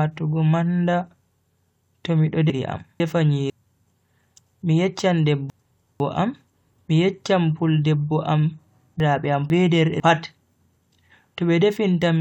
watugo manda to mi do defa nyiri am. Mi yecchan debbo am, mi yecchan puldebbo am be derdiraabe am pat, to be defintam